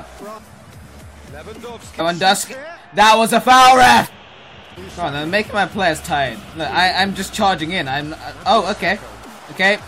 Lewandowski. Lewandowski. That was a foul, ref. Come on, they're making my players tired. No, I, I'm just charging in. I'm. Uh, oh, okay. Okay,